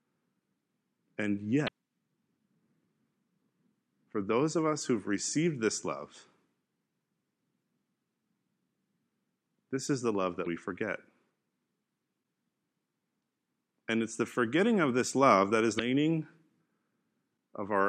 And yet, for those of us who've received this love, this is the love that we forget. And it's the forgetting of this love that is complaining, of our